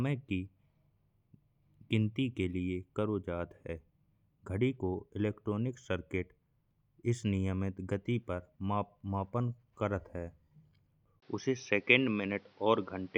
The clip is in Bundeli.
की गिनती के लिए करो जात है। घड़ी को इलेक्ट्रॉनिक सर्किट इस नियमित गति पर मापन करत है और से सेकंड मिनट्स और घंटे